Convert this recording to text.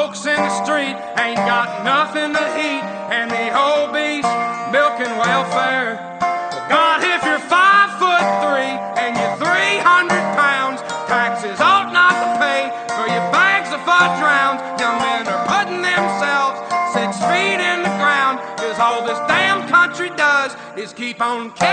folks in the street, ain't got nothing to eat, and the beast milking welfare. God, if you're five foot three and you're 300 pounds, taxes ought not to pay for your bags of fudge rounds. Young men are putting themselves six feet in the ground, cause all this damn country does is keep on